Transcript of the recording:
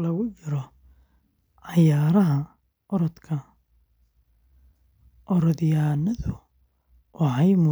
lagu jiro cayaaraha orodka, orodyahannadu waxay